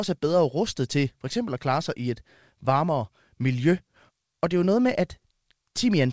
også er bedre rustet til for eksempel at klare sig i et varmere miljø. Og det er jo noget med, at timian